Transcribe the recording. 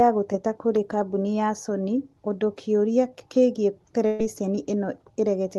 ya gũteta kũrĩ kambũni ya Sony ũndũ kĩũria kĩgiĩ terebiceni ĩno ĩregete